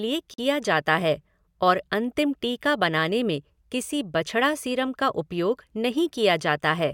लिए किया जाता है और अंतिम टीका बनाने में किसी बछड़ा सीरम का उपयोग नहीं किया जाता है।